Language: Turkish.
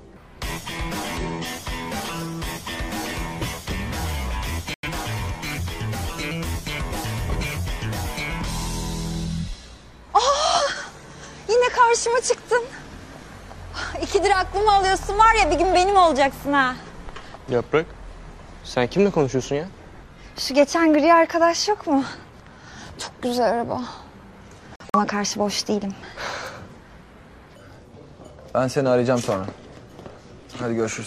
Aa! Yine karşıma çıktın ikidir aklımı alıyorsun var ya bir gün benim olacaksın ha. Yaprak, sen kimle konuşuyorsun ya? Şu geçen gri arkadaş yok mu? Çok güzel araba. Ona karşı boş değilim. Ben seni arayacağım sonra. Hadi görüşürüz.